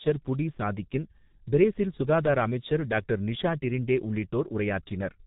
அமைச்சர் Budi Sadikin, Brazil சுகாதார அமைச்சர் டாக்டர் நிஷா டிரின்டே உள்ளிட்டோர் உரையாற்றினர்.